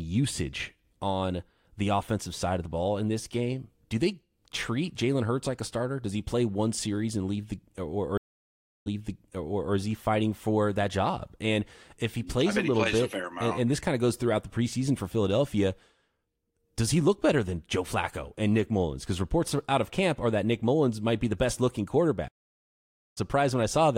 usage on the offensive side of the ball in this game. Do they treat Jalen Hurts like a starter? Does he play one series and leave the, or, or is he fighting for that job? And if he plays a little plays bit, a and, and, this kind of goes throughout the preseason for Philadelphia, does he look better than Joe Flacco and Nick Mullens? Because reports out of camp are that Nick Mullens might be the best looking quarterback. surprised when I saw